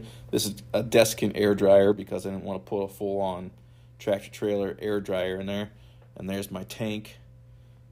This is a and air dryer because I didn't want to put a full on tractor trailer air dryer in there. And there's my tank.